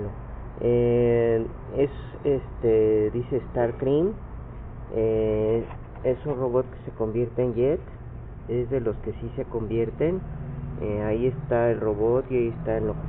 Eh, es este, dice Star Cream. Eh, es un robot que se convierte en Jet. Es de los que sí se convierten eh, ahí está el robot y ahí está en lo que